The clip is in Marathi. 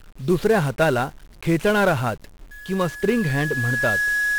दुसऱ्या हाताला, खेचणारा हात किंवा स्ट्रिंग हॅण्ड म्हणतात.